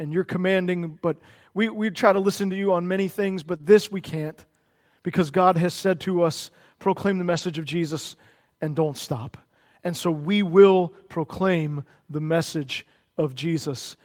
and you're commanding, but we, we try to listen to you on many things, but this we can't because God has said to us, proclaim the message of Jesus and don't stop. And so we will proclaim the message of Jesus